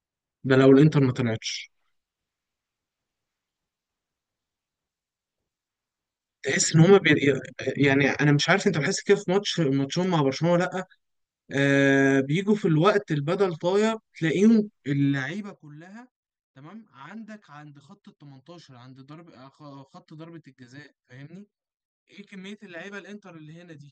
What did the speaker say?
ده لو الانتر ما طلعتش تحس ان هما بي... يعني انا مش عارف انت بتحس كده في ماتش ماتشهم مع برشلونة ولا لا آه بيجوا في الوقت البدل طاير تلاقيهم اللعيبة كلها تمام عندك عند خط ال 18 عند ضرب آه، خ- خط ضربة الجزاء فاهمني ايه كمية اللعيبة الانتر اللي هنا دي